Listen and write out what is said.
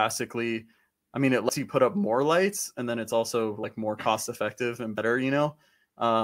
drastically, I mean, it lets you put up more lights and then it's also like more cost effective and better, you know?